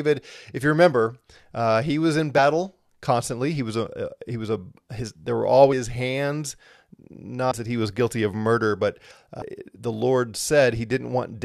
if you remember, uh, he was in battle constantly. He was a uh, he was a his. There were always his hands, not sense that he was guilty of murder, but uh, the Lord said he didn't want